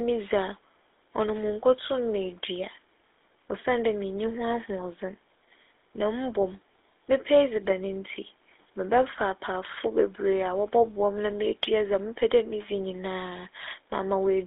midzi a, ͻno munnkotum edua osiandɛ minnyi ho ahoͻdzen mbom mepɛ edziban ntsi, mebɛfa apaafo beberee a wͻbͻboa me ma meedua dza mepɛ dɛ midzi nyinaa ama